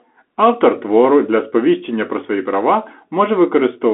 автор твору для сповіщення про свої права може використовувати